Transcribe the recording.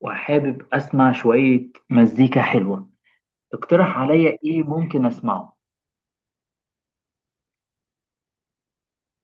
وحابب اسمع شوية مزيكا حلوة اقترح عليا ايه ممكن اسمعه